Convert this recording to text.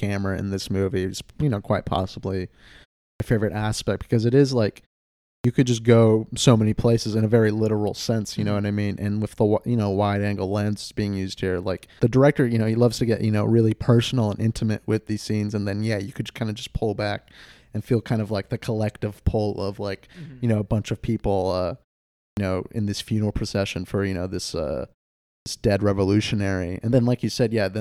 camera in this movie is, you know, quite possibly favorite aspect because it is like you could just go so many places in a very literal sense, you know mm-hmm. what I mean? And with the you know wide angle lens being used here, like the director, you know, he loves to get you know really personal and intimate with these scenes, and then yeah, you could kind of just pull back and feel kind of like the collective pull of like mm-hmm. you know a bunch of people uh, you know in this funeral procession for you know this uh, this dead revolutionary and then like you said yeah then